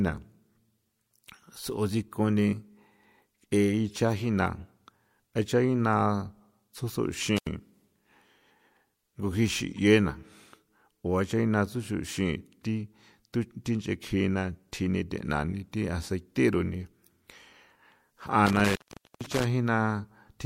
na s'o sikoni k'e icha jina acha jina soso' xin' rujixi 'iena o acha jina soso' xin' thi thu thinch'e kjina tjini thi thenani thi aceite runi ja jina